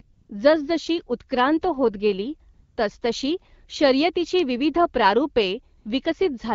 जसजशी उत्क्रांत होत गेली तसतशी शर्यतीची विविध प्रारूपे विकसित